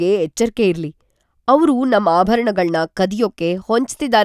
ಎಚ್ಚರ್ಕೆ ಇರ್ಲಿ. ಅವ್ರು ನಮ್ ಆಭರಣಗಳ್ನ ಕದಿಯೋಕೆ ಹೊಂಚ್ತಿದಾರೆ